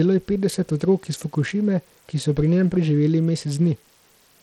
je petdeset otrok iz Fukušime, ki so pri njem preživeli mesec dni.